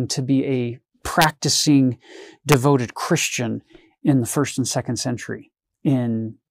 to be a practicing devoted Christian in the first and second century in